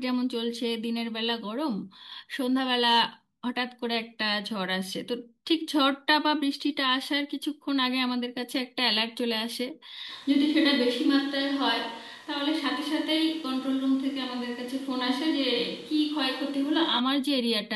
যেমন চলছে দিনের বেলা গরম সন্ধ্যাবেলা হঠাৎ করে একটা ঝড় আসছে তো ঠিক ঝড়টা বা বৃষ্টিটা আসার কিছুক্ষণ আগে আমাদের কাছে একটা অ্যালার্ট চলে আসে যদি সেটা বেশি মাত্রায় হয় তাহলে সাথে সাথেই কন্ট্রোল রুম থেকে আমাদের কাছে ফোন আসে যে কি ক্ষয়ক্ষতি হলো আমার যে এরিয়াটা